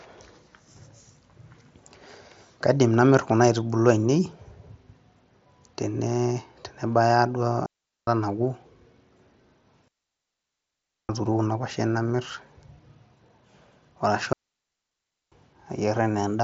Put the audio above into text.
[pauser]kaidim namirr kuna aitubulu ainei tene, tenebaya duo naku naturu kuna kuashen namirr orashu ayierr enaa endaa